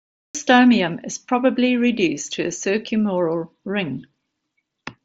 peristomium is probably reduced to a circumoral ring.